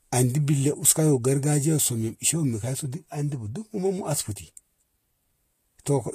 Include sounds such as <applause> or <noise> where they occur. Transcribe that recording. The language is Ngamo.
andi billa uska yo gargajiya so mi <unintelligible> duk kuma mun asibiti to